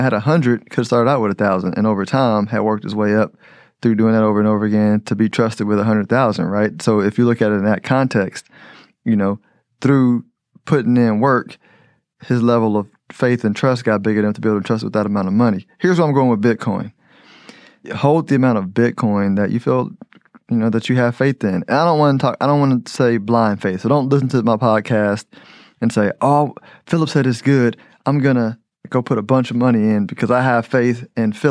had a hundred could have started out with a thousand, and over time had worked his way up through doing that over and over again to be trusted with a hundred thousand, right? So if you look at it in that context, you know, through putting in work, his level of faith and trust got big enough to be able to trust with that amount of money. Here's where I'm going with Bitcoin. Hold the amount of Bitcoin that you feel you know that you have faith in. And I don't want to talk. I don't want to say blind faith. So don't listen to my podcast and say, "Oh, Philip said it's good. I'm gonna go put a bunch of money in because I have faith in